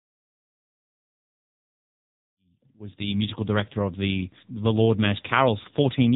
staging these massive events. You know, he he was the musical director of the the Lord Mayor's Carols for 14